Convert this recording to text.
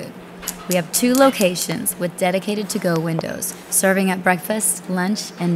We have two locations with dedicated to go windows, serving at breakfast, lunch, and